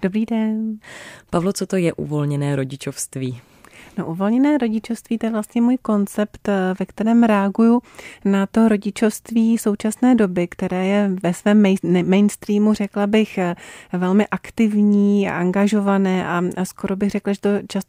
Dobrý den. Pavlo, co to je uvolněné rodičovství? No, uvolněné rodičovství to je vlastně můj koncept, eh, ve kterém reaguju na to rodičovství současné doby, které je ve svém mainstreamu, řekla bych, eh, velmi aktivní a angažované a, a skoro bych řekla, že to často